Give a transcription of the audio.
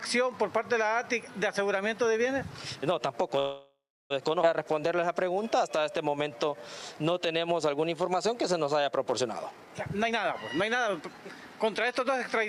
acción por parte de la ATIC de aseguramiento de bienes? No, tampoco, desconozco. podría responderle la pregunta. Hasta este momento no tenemos alguna información que se nos haya proporcionado. no hay nada, pues. No hay nada contra estos dos